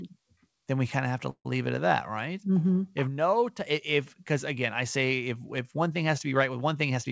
then we kind of have to leave it at that, right? Mm-hmm. If no, t- if because again, I say if if one thing has to be right with one thing, has to